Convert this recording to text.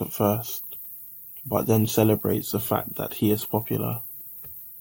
at first, but then celebrates the fact that he is popular.